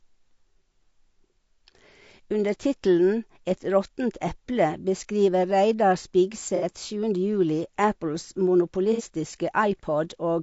Under tittelen "Et råttent eple" beskriver Reidar Spigseth 7. juli Apples monopolistiske iPod- og